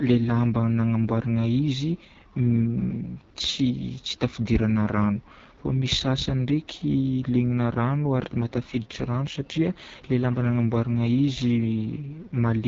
ilay lamba nagnamboarana izy tsy tafidirana rano. Fô misy sasany ndraiky lenana rano ary mahatafiditry rano satria lay lamba nanamboarana izy